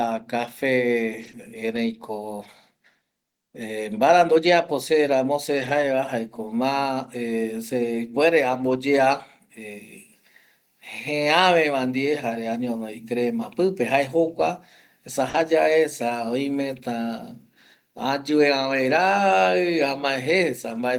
kafe, ereiko mbarandu oyeapo seramo se jaeva jaeko ma se ipuere amboyea jeaveva ndie jare añonovi crema pipe jae jokua, esa jayae esa oimeta ayueave rai amae jeje esa